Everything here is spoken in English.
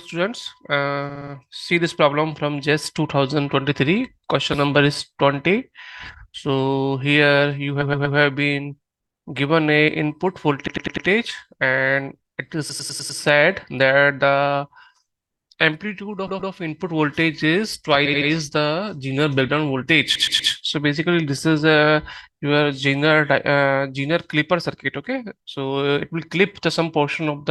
students, uh, see this problem from JEST 2023, question number is 20. So here you have been given a input voltage and it is said that the amplitude of input voltage is twice the Zener breakdown voltage. So basically this is a, your Zener, uh, Zener clipper circuit, okay? So uh, it will clip the some portion of